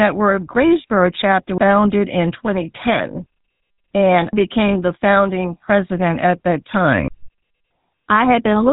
Network Greensboro chapter founded in 2010, and became the founding president at that time. I had been